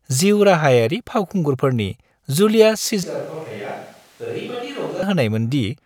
जिउ-राहायारि फावखुंगुरफोरनि Julius Caesar फावथाया ओरैबायदि रंजाहोनायमोन दि